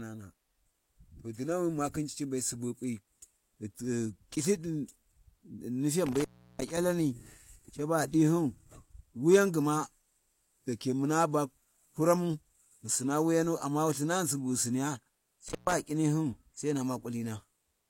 ɗanana to dinnawini subu ma khin cici be Subu ghi p’i ghi ƙilthi ɗi nufen C’aC’alani, caba ghi ɗhyin, wuyan gma dake muna ba kuramu ghi Sinaa wuyanu, amma Lthinani Subu ghi Siniya, ghi ƙinihyini Sai hyina U'ma ƙulina.